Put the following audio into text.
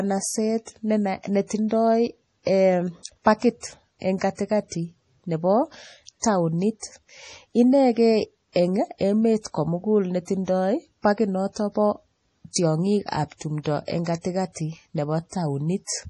kanaset netindoi pakit eng' katikati nebo taonit inegei eng' emet komugul netindoi pakinoto bo tiong'ikab tumdo eng' katikati nebo taonit